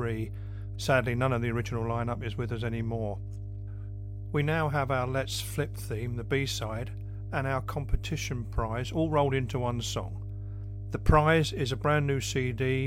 Sadly, none of the original lineup is with us anymore. We now have our Let's Flip theme, the B side, and our competition prize all rolled into one song. The prize is a brand new CD,